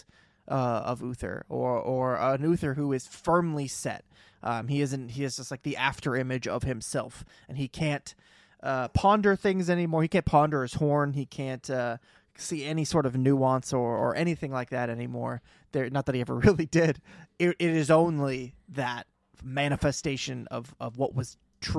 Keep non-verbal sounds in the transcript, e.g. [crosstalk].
uh, of Uther, or or an Uther who is firmly set. Um, he isn't. He is just like the after image of himself, and he can't uh, ponder things anymore. He can't ponder his horn. He can't uh, see any sort of nuance or, or anything like that anymore. There, not that he ever [laughs] really did. it, it is only that manifestation of of what was